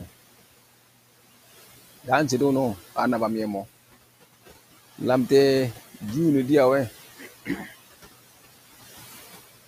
nɛ, daan shɪdo wɪ nɪ, a nabba yɛ mɔ lamte dɪ wɪ nɪ dɪya wɛ